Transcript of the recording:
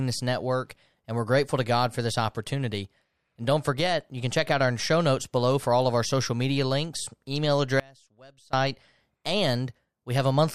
this network, and we're grateful to God for this opportunity. And don't forget, you can check out our show notes below for all of our social media links, email address, website, and we have a monthly